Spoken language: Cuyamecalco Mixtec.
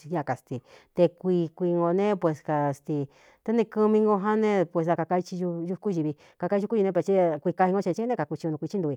ña kastii te kuii kuing ō ne pues kāstii tá ni kɨmi ngo já neé pues dá kakai ñukú ñivi kakaiñukú ñivi né pe í kuika ingo chee i néé kākuci unu kuīcsí ntuu i